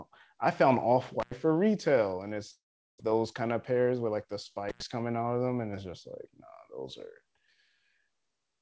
oh, i found off white for retail and it's those kind of pairs with like the spikes coming out of them and it's just like nah those are